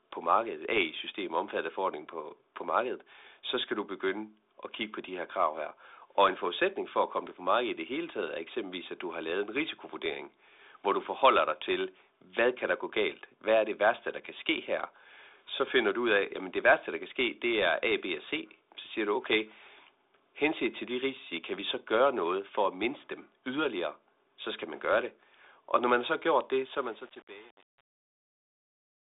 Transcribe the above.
på markedet, AI-system omfattet forordning forordningen på, på markedet, så skal du begynde at kigge på de her krav her. Og en forudsætning for at komme det på markedet i det hele taget er eksempelvis, at du har lavet en risikovurdering, hvor du forholder dig til, hvad kan der gå galt? Hvad er det værste, der kan ske her? Så finder du ud af, at det værste, der kan ske, det er A, B og C. Så siger du, okay, henset til de risici, kan vi så gøre noget for at mindske dem yderligere? Så skal man gøre det. Og når man så har gjort det, så er man så tilbage ved, så er det måske kun A, der er tilbage.